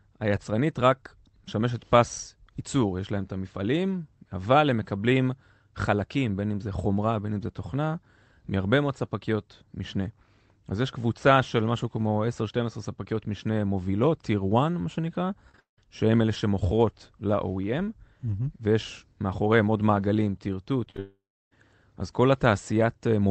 היצרנית רק משמשת פס ייצור, יש להם את המפעלים, אבל הם מקבלים חלקים, בין אם זה חומרה, בין אם זה תוכנה, מהרבה מאוד ספקיות משנה. אז יש קבוצה של משהו כמו 10-12 ספקיות משנה מובילות, טיר 1 מה שנקרא, שהן אלה שמוכרות ל-OEM, mm-hmm. ויש מאחוריהם עוד מעגלים, טיר 2, טיר אז כל התעשיית אה,